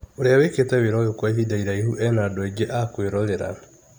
Urĩa wĩkĩte wĩra ũyũ kwa ihinda iraihu ena andũ aingĩ akwĩrorera.